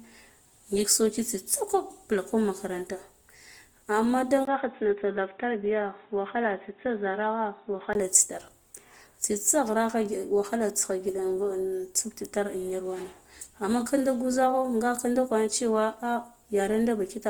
ngik soki tsitsa kwoɓ bu bule makaranta amma ndaga kha intsine tsine laratu biya wakhala tatsa ye zarakha wahila wuti tar tasa ghiregha unbelita ka ngiɗe invuk tsibtsi tar in yarwa amma kinda gwuzakho nga kinda kwar cewa ah yarenda ba kitakho